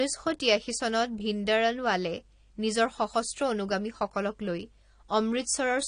ঊনৈছ শ তিয়াশী চনত ভিন্দৰনৱালে নিজৰ সশস্ত্ৰ অনুগামীসকলক লৈ অমৃতচৰৰ